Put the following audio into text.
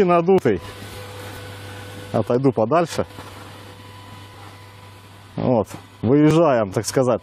надутый. Отойду подальше. Вот. Выезжаем, так сказать,